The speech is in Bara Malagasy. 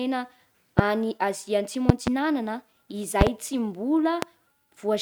any Asia atsimo antsinana izay tsy mbola